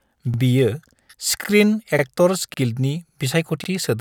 बियो screen actors गिल्डनि बिसायखथि